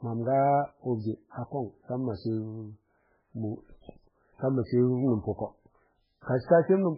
mam ga ọbjẹ a kọng ndam ma sẹb nụm pụkọ kak ka sẹb nụm